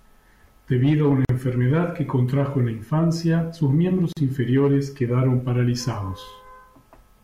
Debido a una enfermedad que contrajo en la infancia sus miembros inferiores quedaron paralizados.